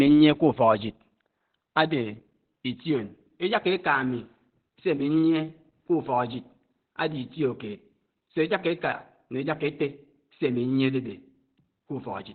ñyié k’ùfók ájìd ádé ítíòn. Éjàká éká ámí sé ámí ñyíé k’ùfók ájíd ádé ítíòkéd. So éjáká éká né éjáká étté sé ámí ñyíé ádédé k’ùfók ájid.